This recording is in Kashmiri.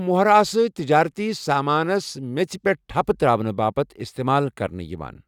موہَرٕ آسَہٕ تجٲرتی سامانَس میژِ پٮ۪ٹھ ٹھپہٕ تر٘اونہٕ باپت اِستعمال كرنہٕ یوان ۔